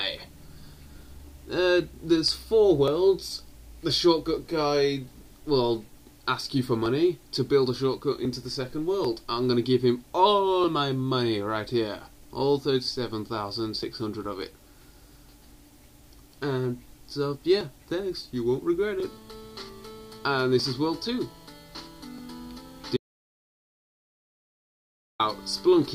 Uh, there's four worlds. The shortcut guy will ask you for money to build a shortcut into the second world. I'm going to give him all my money right here. All 37,600 of it. And so, yeah, thanks. You won't regret it and this is World 2. out. Spelunky